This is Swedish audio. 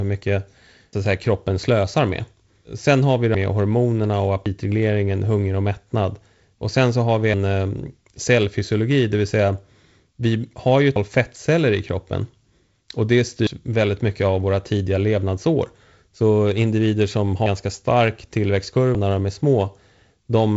hur mycket så att säga, kroppen slösar med. Sen har vi det med hormonerna och aptitregleringen, hunger och mättnad. Och sen så har vi även ehm, cellfysiologi, det vill säga vi har ju ett fettceller i kroppen och det styrs väldigt mycket av våra tidiga levnadsår. Så individer som har ganska stark tillväxtkurva när de är små, de